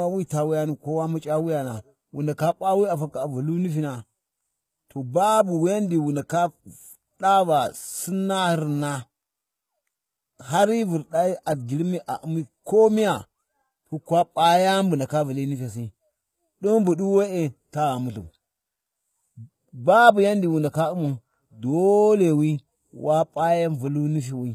wi ta wuyana ko wa muɗa wuyana wu ndaka p’a wi a fakhi a Vulu nufina to babu yandi wu ndaka ɗava Sinna virra ihar hyi Vurdayi, a ghirmi a u'mi kouya, tu kwa p’a yan ndaka Vuhi nufisi ɗin buɗu we'e la mulhau, babu yan bu wu ndaka U'mau, dole wi wa ndaka p’a yan Vulu nufiwi.